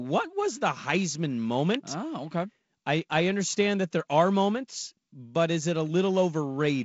what was the Heisman moment? Oh, okay. I, I understand that there are moments, but is it a little overrated?